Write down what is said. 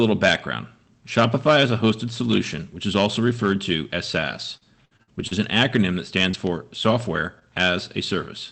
little background. Shopify is a hosted solution, which is also referred to as SaaS, which is an acronym that stands for Software as a Service.